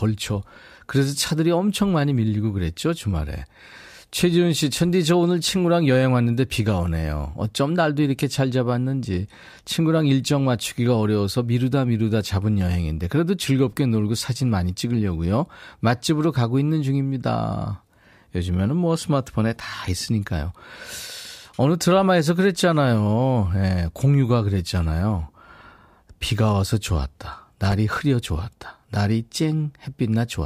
벌초. 그래서 차들이 엄청 많이 밀리고 그랬죠, 주말에. 최지훈 씨, 천디 저 오늘 친구랑 여행 왔는데 비가 오네요. 어쩜 날도 이렇게 잘 잡았는지 친구랑 일정 맞추기가 어려워서 미루다 미루다 잡은 여행인데 그래도 즐겁게 놀고 사진 많이 찍으려고요. 맛집으로 가고 있는 중입니다. 요즘에는 뭐 스마트폰에 다 있으니까요. 어느 드라마에서 그랬잖아요. 예, 공유가 그랬잖아요. 비가 와서 좋았다. 날이 흐려 좋았다. 날이 쨍 햇빛나 좋았다.